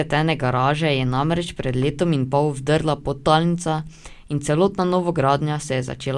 podkletene garaže je namreč pred letom in pol vdrla podtalnica in celotna novogradnja se je začela